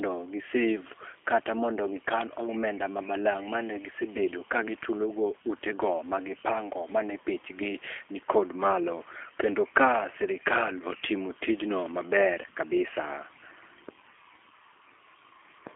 gi save kata mondo gikan omenda ma balang' mane gisebed kagichulogo utego magipango mane bechgi nikod malo, kendo ka sirkal otimo tijno maber kabisa.